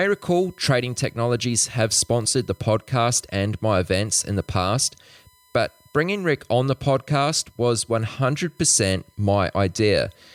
recall Trading Technologies have sponsored the podcast and my events in the past, but bringing Rick on the podcast was 100% my idea.